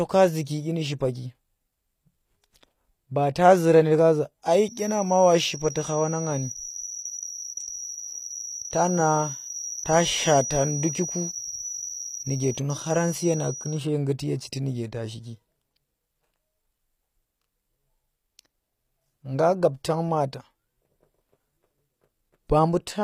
to ka zuki dyinu shipaki ba ta zurani ka zuza ai nyenna ma wa shipa tu kha wanang ni tana ta shaata ndukiku nuke tun kharang suye nang tun ngguti ye chiti nuke ta shiki ngga gab tan maata ba buu